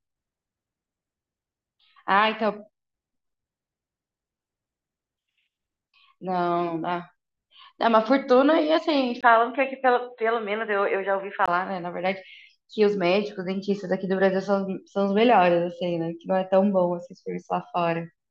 Ah, então. Não, dá, dá uma fortuna e assim, falam que aqui, pelo, pelo menos, eu, eu já ouvi falar, né? Na verdade, que os médicos, dentistas aqui do Brasil são, são os melhores, assim, né? Que não é tão bom assim, o serviço lá fora.